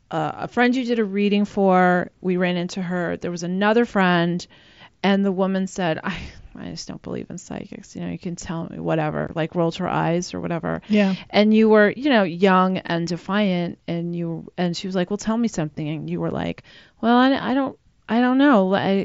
a friend you did a reading for. We ran into her. There was another friend, and the woman said, I, I just don't believe in psychics. You know, you can tell me whatever, like rolled her eyes or whatever. Yeah. And you were, you know, young and defiant, and you and she was like, "Well, tell me something," and you were like, "Well, I, I don't, I don't know, I,